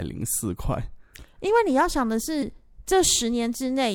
零四块。因为你要想的是，这十年之内，